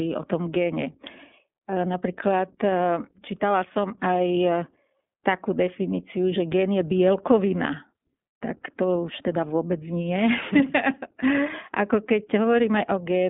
o tom géne. Napríklad e, čítala som aj e, takú definíciu, že gén je bielkovina. Tak to už teda vôbec nie. Mhm. Ako keď hovoríme o génoch,